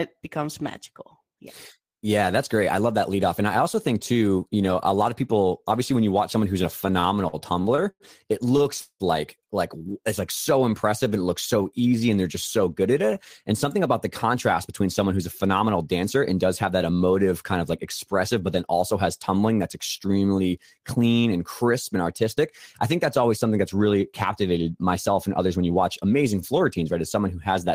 it becomes magical. Yeah. Yeah, that's great. I love that lead off. And I also think too, you know, a lot of people obviously when you watch someone who's a phenomenal tumbler, it looks like like it's like so impressive and it looks so easy and they're just so good at it. And something about the contrast between someone who's a phenomenal dancer and does have that emotive kind of like expressive but then also has tumbling that's extremely clean and crisp and artistic. I think that's always something that's really captivated myself and others when you watch amazing floor routines, right? As someone who has